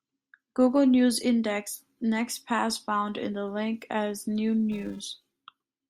Google News index's next pass found the link as new news.